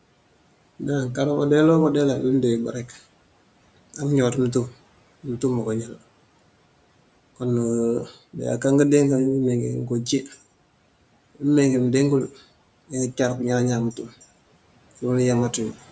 Ñàan kar báandeela wo báandeela bí mëëndeembi bá, amë ñáawáaţ mëëntum mëëntúmú kaañáal. koon aka ngëëndenga ngí meengí ngokon cí ngiimengi mëëndengël ajá ngëëncar káañáal iñaan mëëntum. Cun ayámaţ uwí,